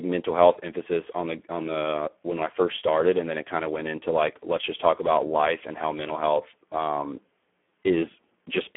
mental health emphasis on the on the when I first started, and then it kind of went into like let's just talk about life and how mental health um, is just